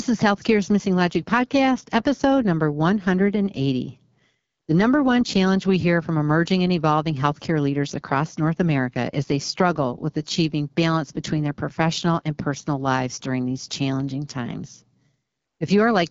This is Healthcare's Missing Logic Podcast, episode number 180. The number one challenge we hear from emerging and evolving healthcare leaders across North America is they struggle with achieving balance between their professional and personal lives during these challenging times. If you are like